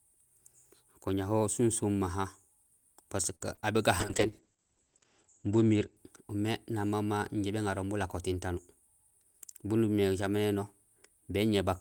akoña ho susum maha parce que aw bu gahankéén imbi umiir umé naam mama injé béŋarol imbi ulako tiin tanuur. Bun nuñumé gacaméén éno, béñé